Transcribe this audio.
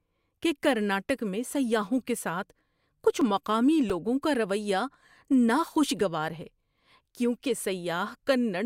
کہ کرناٹک میں سیاحوں کے ساتھ کچھ مقامی لوگوں کا رویہ ناخوشگوار ہے کیونکہ سیاح کنڑ